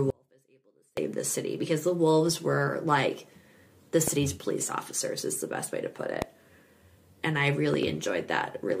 save the city because the wolves were like the city's police officers is the best way to put it. And I really enjoyed that